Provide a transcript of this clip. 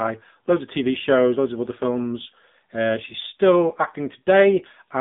High, loads of TV shows, loads of other films. Uh, she's still acting today,